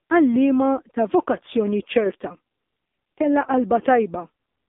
għallima ta' vokazzjoni ċerta. Kella qalba tajba,